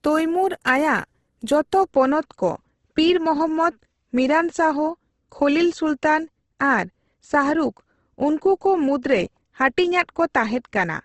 ᱛᱚᱭᱢᱩᱨ ᱟᱭᱟᱜ ᱡᱚᱛᱚ ᱯᱚᱱᱚᱛ ᱠᱚ ᱯᱤᱨ ᱢᱚᱦᱚᱢᱢᱚᱫᱽ, ᱢᱤᱨᱟᱱ ᱥᱟᱦᱚ, ᱠᱷᱚᱞᱤᱞ ᱥᱩᱞᱛᱟᱱ ᱟᱨ ᱥᱟᱦᱨᱩᱠᱷ ᱩᱱᱠᱩᱠᱚ ᱢᱩᱫ ᱨᱮᱭ ᱦᱟᱴᱤᱧ ᱟᱫ ᱠᱚ ᱛᱟᱦᱮᱫ ᱠᱟᱱᱟ,